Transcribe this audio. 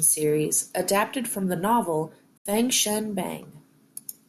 series, adapted from the novel Fengshen Bang.